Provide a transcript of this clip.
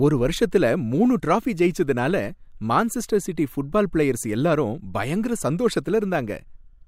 ஒரு வருஷத்துல மூணு ட்ராஃபி ஜெயிச்சதுனால மான்செஸ்டர் சிட்டி ஃபுட்பால் பிளேயர்ஸ் எல்லாரும் பயங்கர சந்தோஷத்துல இருந்தாங்க.